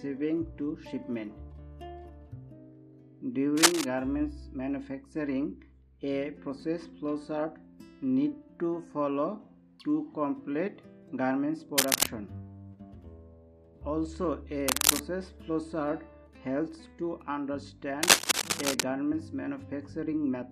receiving to shipment. During garments manufacturing, a process flowchart need to follow to complete garments production. Also, a process flowchart helps to understand a garments manufacturing